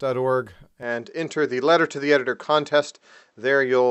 and enter the letter to the editor contest. There you'll